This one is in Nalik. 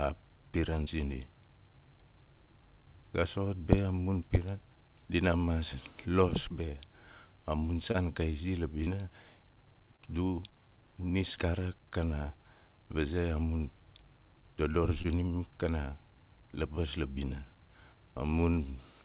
piran sindi. Ga soxot be a mun piran dina maas los be a mun saan ka izi la bina a u nis karek kana vazei a mun dodoring sinim kana labis la bina. A mun